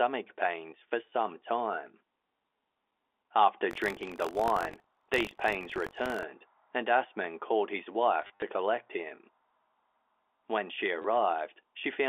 stomach pains for some time. After drinking the wine, these pains returned, and Assmann called his wife to collect him. When she arrived, she found